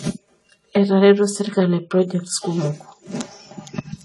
Etareto serkali projects kumok.